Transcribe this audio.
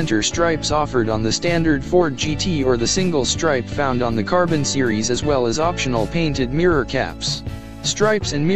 center stripes offered on the standard Ford GT or the single stripe found on the Carbon series as well as optional painted mirror caps. Stripes and